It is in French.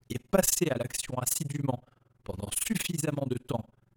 et passez à l'action assidûment pendant suffisamment de temps,